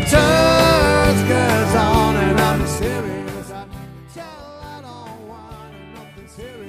Turns gets on and I'm serious I tell I don't want nothing serious